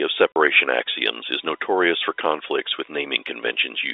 of separation axioms is notorious for conflicts with naming conventions